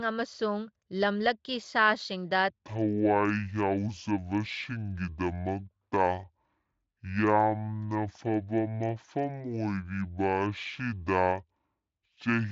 ꯑꯃꯁꯨꯡ ꯂꯝꯂꯛꯀꯤ ꯁꯥꯁꯤꯡꯗ ꯊꯋꯥꯏ ꯌꯥꯎꯖꯕꯁꯤꯡꯒꯤꯗꯃꯛꯇ ꯌꯥꯝꯅ ꯐꯕ ꯃꯐꯝ ꯑꯣꯢꯔꯤꯕ ꯑꯁꯤꯗ